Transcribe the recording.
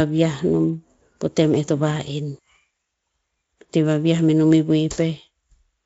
vi'ah nom, po tem e to va'en. Te va vi'ah menom e voe peh,